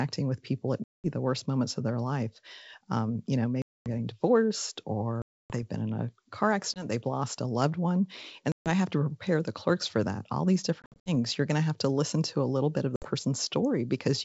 with people at the worst moments of their life. Um, you know, maybe getting divorced or they've been in a car accident, they've lost a loved one. And I have to prepare the clerks for that, all these different things. You're going to have to listen to a little bit of the person's story because